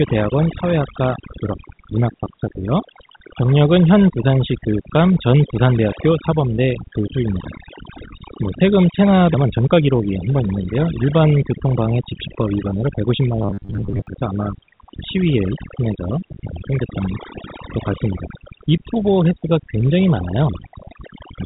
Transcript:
대학원 사회학과 졸업, 문학 박사고요. 경력은 현 부산시 교육감, 전 부산대학교 사범대 교수입니다. 뭐 세금 체납액은 없습니다만 전과 기록이 한 번 있는데요. 일반 교통방해 집시법 위반으로 150만 원인 걸로 봐서 아마 시위를 하면서 음. 어, 생겼던 것 같습니다. 이 후보 횟수가 굉장히 많아요.